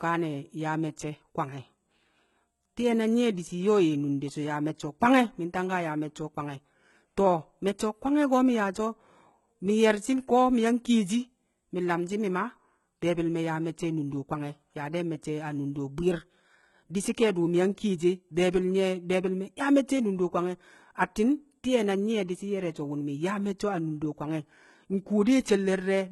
so̱kane̱ nyaa me̱cce̱ kwange̱. Ti̱yẹ na nyi̱ye̱ di̱ shii nyo̱o̱ ye̱ nunde so̱ nyaa me̱cce̱ o̱ kwange̱, mi̱ nyangka nyaa me̱cce̱ o̱ kwange̱, To̱, me̱cce̱ o̱ kwange̱ ko̱ mi̱ yaashi̱ o, ko̱ mi̱ yang kiyeshi, mi̱ nlamshi̱ mi̱ ma, be̱e̱bi̱l me̱ yaa me̱cce̱ nundo kwange̱, yaa de̱ me̱cce̱ anundo bwi̱i̱r. Di̱ shi̱ ke̱e̱di̱ mi̱ yang kiyeshi e. Be̱e̱bi̱l nye̱, be̱e̱bi̱l me̱ yaa me̱cce̱ a nundo kwange̱, atti̱n ti̱ye̱ na nyi̱ye̱ di̱ shii nye̱r ye̱ so̱ nyaa kwange̱, a nundo kwange̱, Nkuwo de sholle di̱re̱